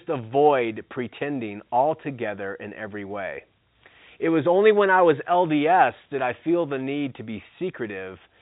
avoid pretending altogether in every way. It was only when I was LDS did I feel the need to be secretive